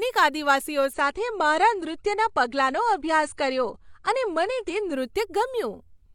આદિવાસીઓ સાથે મારા નૃત્યના પગલાંનો અભ્યાસ કર્યો અને મને તે નૃત્ય ગમ્યું.